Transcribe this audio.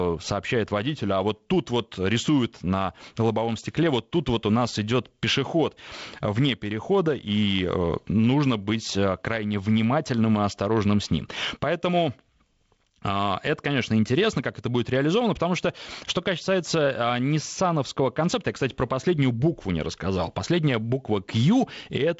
сообщает водителю, а вот тут вот рисует на лобовом стекле, вот тут вот у нас идет пешеход вне перехода, и э, нужно быть крайне внимательным и осторожным с ним. Поэтому Поэтому а, это, конечно, интересно, как это будет реализовано, потому что, что касается а, ниссановского концепта, я, кстати, про последнюю букву не рассказал. Последняя буква Q, и это